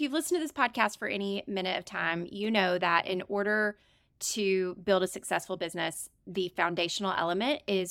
you've listened to this podcast for any minute of time, you know that in order to build a successful business, the foundational element is